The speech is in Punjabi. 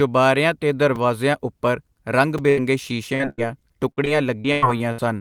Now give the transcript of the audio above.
ਚੁਬਾਰਿਆਂ ਤੇ ਦਰਵਾਜ਼ਿਆਂ ਉਪਰ ਰੰਗ-ਬਿਰੰਗੇ ਸ਼ੀਸ਼ਿਆਂ ਦੀਆਂ ਟੁਕੜੀਆਂ ਲੱਗੀਆਂ ਹੋਈਆਂ ਸਨ.